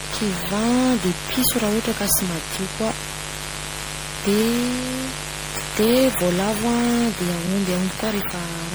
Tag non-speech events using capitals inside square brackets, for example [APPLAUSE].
kivà, de piso raha ohatra ka tsy madio koa, de, [HESITATION] voalavo an, de omby, aomby koa rehefa a raha de misimisy fofona koa aomby.